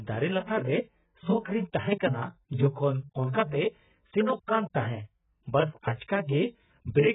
ᱫᱟᱨᱮ ᱞᱟᱛᱟᱨ ᱨᱮ ᱥᱚᱠ ᱨᱮᱧ ᱛᱟᱦᱮᱸ ᱠᱟᱱᱟ ᱡᱚᱠᱷᱚᱱ ᱚᱱᱠᱟᱛᱮ ᱥᱮᱱᱚᱜ ᱠᱟᱱ ᱛᱟᱦᱮᱸᱜ ᱵᱟᱥ ᱟᱪᱠᱟ ᱜᱮᱭ ᱵᱨᱮᱠ